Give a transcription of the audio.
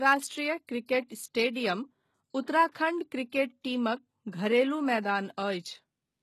अन्तर्राष्ट्रिय cricket stadium Uttarakhand cricket टीमक घरेलु मैदान अछि।